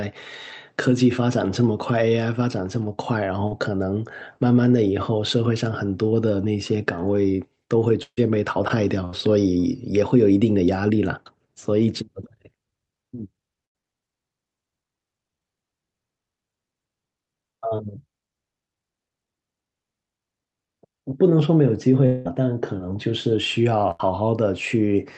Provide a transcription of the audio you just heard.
科技发展这么快，AI 发展这么快，然后可能慢慢的以后社会上很多的那些岗位都会逐渐被淘汰掉，所以也会有一定的压力啦，所以只能。嗯不能说没有机会但可能就是需要好好的去